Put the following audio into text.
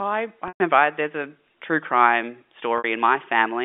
i, I remember I, there's a true crime story in my family